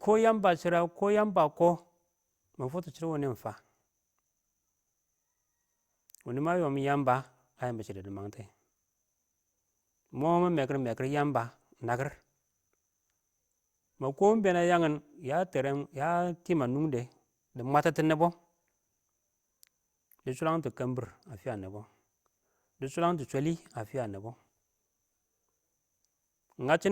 kɪɪn yamba shira kɪɪn yamba kɪɪn, ə fɪ ɪng wɪ shɔ dɪ fʊktʊ kɛ, shɪdo wunɛn, ɪng mənə mʊ fʊktɔ, bɪnɛng ɪng nə dɪ fʊktʊ shɪr, shɪ kɔ yəmbə, shɪrə kɔ yəmbə kɔ, mʊ fʊk shʊrʊn wʊnʊ ɪng fə, a wʊnʊ ɪng mə yɔɔm yɪm yəmbə ə yɪmbɔ shɪdɔ dɪ məngtɛ, ɪng mɔɔ mɪn mɛkɪr mɛkɪr ɪng yəmbə, nakɪr, ma kɔɔm ɪng been a yang ɪng ya terɛn yə ə tɪɪm ə nʊngdɛ, dɪ mwatitɔ nɪbɔ, dɪ shurangtʊ kənbɪr a fɪya nɪbɔ dɪ shʊrəngtʊ shɔlɪ ə fɪyə nɪbɔ. Ing nyəncɪn